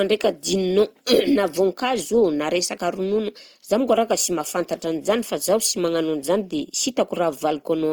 ndraika dinonao na voankazo io na resaka ronono, zaho manko araha ka sy mahafantatra an'izany fa zaho sy magnano an'izany dia sy hitako raha avaliko anao